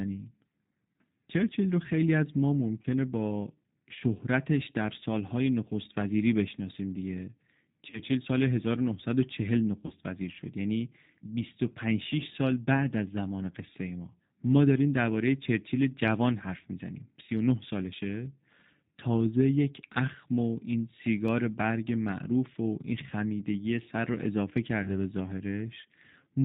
بزنیم چرچیل رو خیلی از ما ممکنه با شهرتش در سالهای نخست وزیری بشناسیم دیگه چرچیل سال 1940 نخست وزیر شد یعنی 25 سال بعد از زمان قصه ما ما داریم درباره چرچیل جوان حرف میزنیم 39 سالشه تازه یک اخم و این سیگار برگ معروف و این خمیدگی سر رو اضافه کرده به ظاهرش